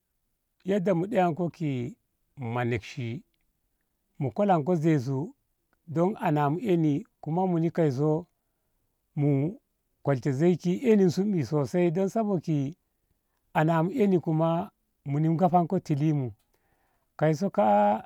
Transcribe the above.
Yadda mu ɗayanko manakshi mu kolanko zei su don ana mu eni kuma muni kaiso mu kolshe zei ki eni sum sosai don sabok ana mu eni me muni mu kasan ko tilinmu kaiso ka. a